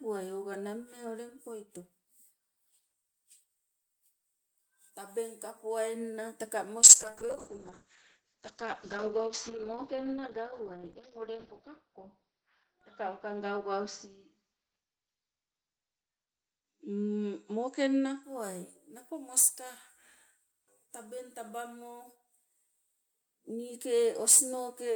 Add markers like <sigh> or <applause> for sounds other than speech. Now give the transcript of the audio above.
apuai oga nammee uleng poito. Tabeng ka powainna tee moska peukuma teka gaugausi mokenna gauwai eng olengkoka poko teka waking gaugausi <hesitation> mokenna powai. Napo moska tabeng tabammo niike osinoke